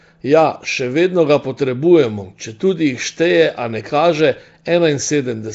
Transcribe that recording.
Ja, še vedno ga potrebujemo, četudi jih šteje, a ne kaže, enainsedemdeset!